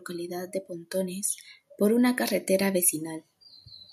localidad de Pontones por una carretera vecinal.